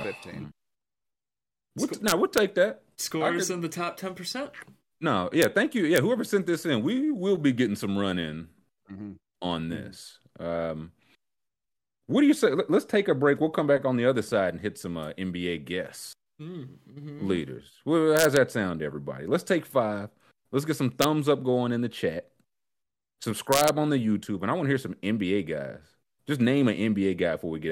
fifteen. What, now we'll take that. Scores in the top ten percent. No, yeah, thank you. Yeah, whoever sent this in, we will be getting some run in mm-hmm. on this. Um, what do you say? Let's take a break. We'll come back on the other side and hit some uh, NBA guests mm-hmm. leaders. Well, how's that sound, everybody? Let's take five. Let's get some thumbs up going in the chat. Subscribe on the YouTube, and I want to hear some NBA guys. Just name an NBA guy before we get